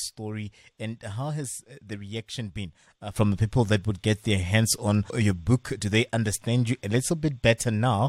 story, and how has the reaction been from the people that would get their hands on your book? Do they understand you a little bit better now